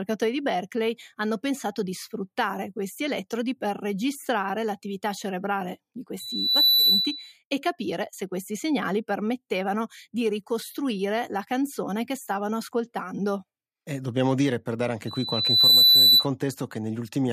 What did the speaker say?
ricercatori di Berkeley hanno pensato di sfruttare questi elettrodi per registrare l'attività cerebrale di questi pazienti e capire se questi segnali permettevano di ricostruire la canzone che stavano ascoltando. E dobbiamo dire, per dare anche qui qualche informazione di contesto, che negli ultimi